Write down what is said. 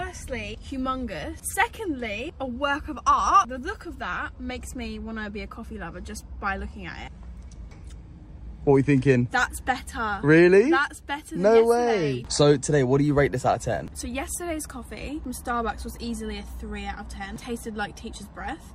firstly humongous. Secondly, a work of art. The look of that makes me want to be a coffee lover just by looking at it. What are you thinking? That's better. Really? That's better No yesterday. way. So today, what do you rate this out of 10? So yesterday's coffee from Starbucks was easily a 3 out of 10. Tasted like teacher's breath.